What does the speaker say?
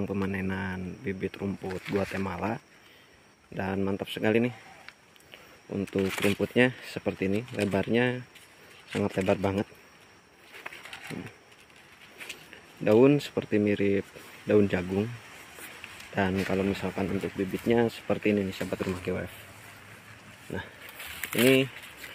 pemanenan bibit rumput Guatemala dan mantap sekali nih. Untuk rumputnya seperti ini, lebarnya sangat lebar banget. Daun seperti mirip daun jagung. Dan kalau misalkan untuk bibitnya seperti ini nih sobat rumah GWF. Nah, ini